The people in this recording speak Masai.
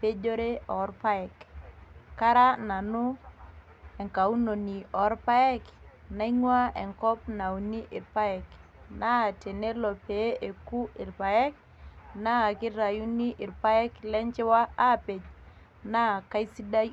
empejore oorpayek kara nanu enkaunoni orpayek naingua enkop nauni irpaek naa tenelo pee eku irpaek naa kitayuni irpaek lenchiwia aapej naa kaisidai